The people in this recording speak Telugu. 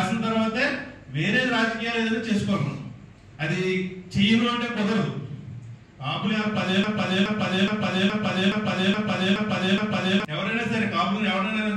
కాసిన తర్వాతే వేరే రాజకీయాలు ఏదైనా చేసుకోము అది చేయను అంటే కుదరదు కాపులు పదివేల ఎవరైనా సరే కాపులు ఎవరైనా